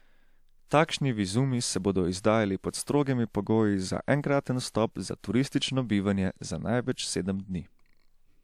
Takšni vizumi se bodo izdajali pod strogimi pogoji za enkraten vstop za turistično bivanje za največ sedem dni.